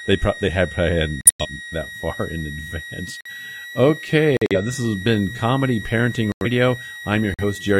they pro- they had probably hadn't that far in advance. Okay, uh, this has been Comedy Parenting Radio. I'm your host Jerry